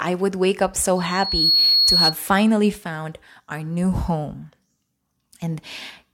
I would wake up so happy to have finally found our new home. And